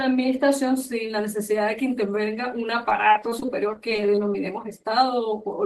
administración sin la necesidad de que intervenga un aparato superior que denominemos Estado o, o